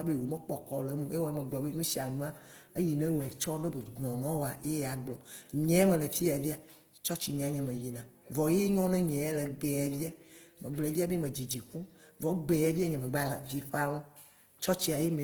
wo be yewo me kpɔ xɔ le eme o. Ye wɔ me gblɔ be nusianua, eyi ne wo etsɔ ye ya gblɔ̃. Nyea mele fiya via, tsɔtsi ye nyea nye meyina, vɔa ye nyo ne nyea, le egbe ya via. Megblɔe via be medzi dziku, vɔa egbe ya via, nye me gba le avi fa mo, tsɔtsia ye me